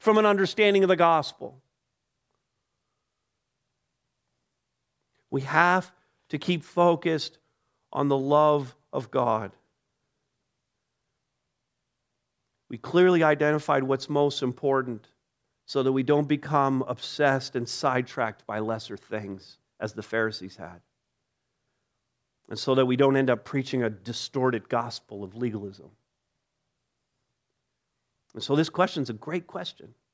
from an understanding of the gospel. We have to keep focused on the love of God. We clearly identified what's most important so that we don't become obsessed and sidetracked by lesser things as the Pharisees had. And so that we don't end up preaching a distorted gospel of legalism. And so this question is a great question.